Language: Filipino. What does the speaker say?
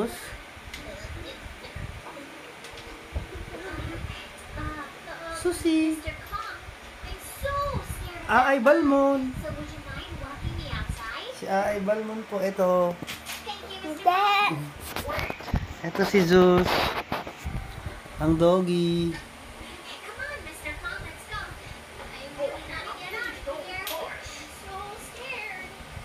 Susi! Aay ah, Balmon! Si Aay ah, Balmon po, ito. Ito si Zeus. Ang doggy.